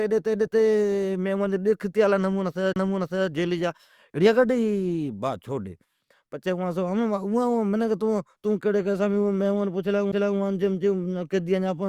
ڈیتی، ڈیتی۔ اون مین کیلی تون کیڑی کیسام ھی او کی